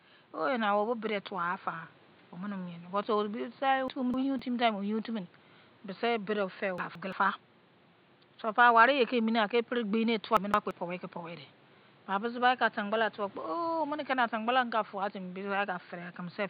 edoubarawu mine serdes onmini kirisimesi aru fuwa mini omina zeou tinui ifie meis onimi bisi brafagha ble avica kinnae hon ski gbine apre tawc kpou fader onini bai puwei kai pusenter on om̃ini ba zhan glangs fuwa fint busi bike